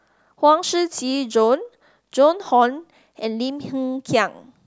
Huang Shiqi Joan Joan Hon and Lim Hng Kiang